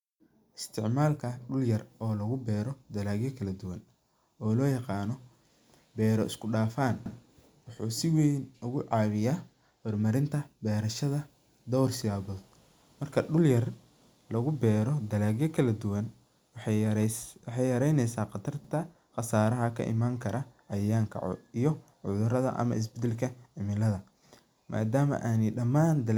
Isticmalka duur yar oo lagubero dalagyo kaladuduwan oo loyagano bero iskudafan, wuxu si weyn ogucawiya hormarinta berashada duur siyabo, marka duur yar lagubero dalagyo kaladuwan waxay yareyneysa qatar qasaraha kaimankaro cayayanka iyo cudurada ama isbadalka cimilada, maadamu aynu daman